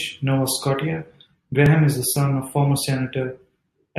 Nova Scotia, Graham is the son of former senator